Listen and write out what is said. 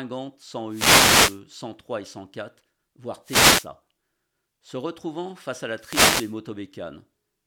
fringantes 101, 102, 103 et 104, voire TSA, se retrouvant face à la tribu des motobécanes,